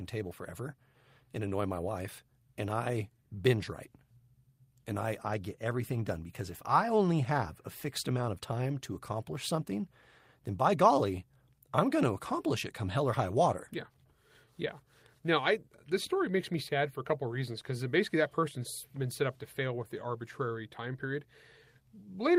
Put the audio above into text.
table forever and annoy my wife and I binge write. And I, I get everything done because if I only have a fixed amount of time to accomplish something, then by golly, I'm going to accomplish it come hell or high water. Yeah. Yeah. Now I this story makes me sad for a couple of reasons because basically that person's been set up to fail with the arbitrary time period later